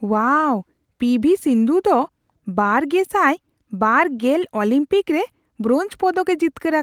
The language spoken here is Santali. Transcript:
ᱳᱣᱟᱣ, ᱯᱤ ᱵᱷᱤ ᱥᱤᱱᱫᱷᱩ ᱫᱚ ᱒᱐᱒᱐ ᱚᱞᱤᱢᱯᱤᱠ ᱨᱮ ᱵᱨᱳᱧᱡ ᱯᱚᱫᱚᱠᱼᱮ ᱡᱤᱛᱠᱟᱹᱨ